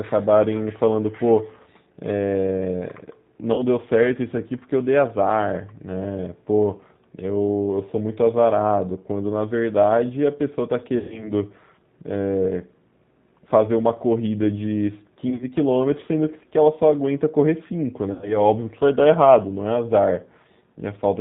acabarem falando, pô, é, não deu certo isso aqui porque eu dei azar, né? Pô, eu, eu sou muito azarado. Quando, na verdade, a pessoa tá querendo é, fazer uma corrida de 15 quilômetros sendo que ela só aguenta correr 5, né? óbvio que vai dar errado, não é azar, é falta